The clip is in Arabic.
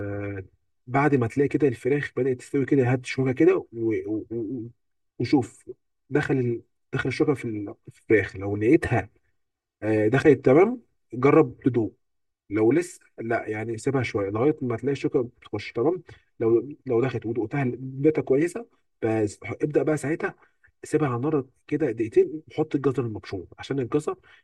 بعد ما تلاقي كده الفراخ بدأت تستوي كده هات شوكة كده و- و- و- وشوف دخل ال- دخل الشوكة في ال- في الفراخ لو لقيتها آه دخلت تمام جرب تدوق لو لسه لا يعني سيبها شويه لغايه ما تلاقي الشوكه بتخش تمام لو لو دخلت ودقتها دقتها كويسه بس ابدا بقى ساعتها سيبها على النار كده دقيقتين وحط الجزر المبشور عشان الجزر